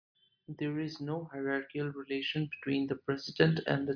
There is no hierarchical relation between the president and the